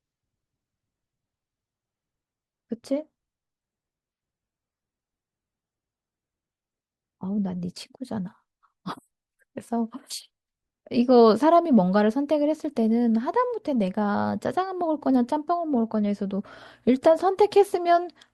그치? 아우, 난 네 친구잖아. 그래서 이거 사람이 뭔가를 선택을 했을 때는 하다못해 내가 짜장을 먹을 거냐 짬뽕을 먹을 거냐에서도 일단 선택했으면